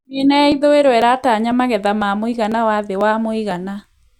Miena ya ithũĩro ĩratanya magetha ma muigana na thĩ wa mũigana